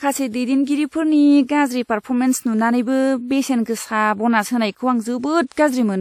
माखासे दैदेनगिरिफोरनि गाज्रि पार्फरमेन्स नुनानैबो बेसेन गोसा बनास होनायखौ आं जोबोद गाज्रि